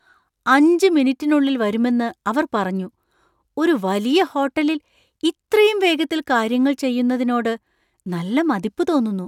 അഞ്ച് മിനിറ്റിനുള്ളിൽ വരുമെന്ന് അവർ പറഞ്ഞു. ഒരു വലിയ ഹോട്ടലിൽ ഇത്രയും വേഗത്തിൽ കാര്യങ്ങൾ ചെയുന്നതിനോട് നല്ല മതിപ്പ് തോന്നുന്നു.